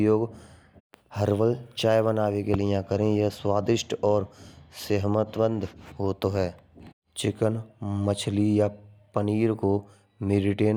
उपयोग हर्बल चाय बनाने के लिए करें। यह स्वादिष्ट और सेहतमंद होता है। चिकन, पनीर और मछली का मरीनेटिंग